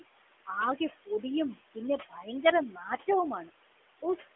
ആകെ പൊടിയും പിന്നെ ഭയങ്കര നാറ്റവുമാണ്, ഓ,